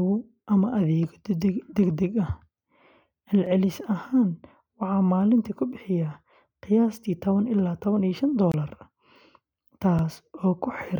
dawo ama adeegyo degdeg ah. Celcelis ahaan, waxaan maalintii ku bixiyaa qiyaastii tawan ilaa tawan iyo shaan doolar taas oo ku xiran